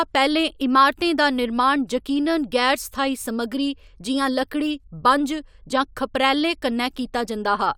पैह्‌लें, इमारतें दा निर्माण यकीनन गैर स्थाई समग्गरी, जि'यां लकड़ी, बंझ, जां खप्परैलें कन्नै कीता जंदा हा।